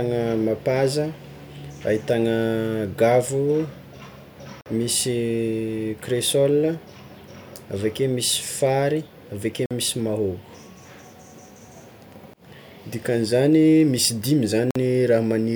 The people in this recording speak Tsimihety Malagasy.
mapaza, ahitagna gavo, misy kresola, aveke misy fary aveke misy mahôgo, dikan'izany misy dimy zany raha maniry